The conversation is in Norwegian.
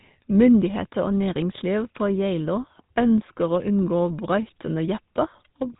Myndigheter og næringsliv på Geilo ønsker å unngå brautende japper og